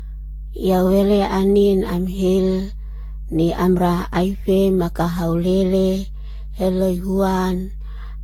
Ya wele anin am hil, niam ra aife maka haulele. Heloy huan